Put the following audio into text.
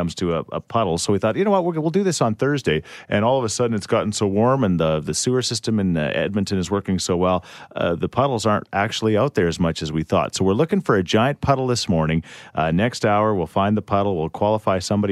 comes to a, a puddle. So we thought, you know what, we'll, we'll do this on Thursday. And all of a sudden, it's gotten so warm, and the the sewer system in uh, Edmonton is working so well, uh, the puddles aren't actually out there as much as we thought. So we're looking for a giant puddle this morning. Uh, next hour, we'll find the puddle. We'll qualify somebody